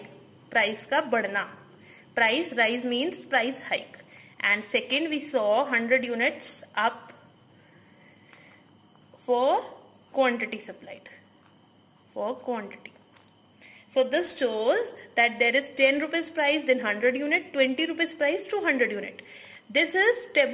Price का बढ़ना Price rise means price hike. and second we saw 100 units up for quantity supplied for quantity so this shows that there is 10 rupees price then 100 unit 20 rupees price 200 unit this is table